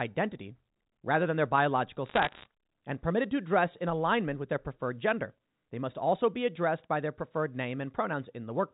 identity rather than their biological sex and permitted to dress in alignment with their preferred gender. They must also be addressed by their preferred name and pronouns in the